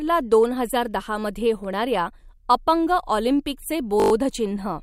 दोन हजार दहा मध्ये होणाऱ्या अपंग ऑलिंपिकचे बोधचिन्ह.